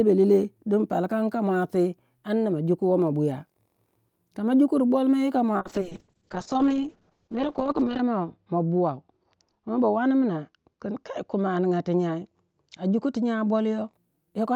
balele dingin palaka in muasi amna ma juk womoh buya, kama jukur balmo yika muasi ka somi mer ko ku mere ma buwau noh ba wanmina kin kai kumi ninga ti nyai a juku ti nyai bolyo yoko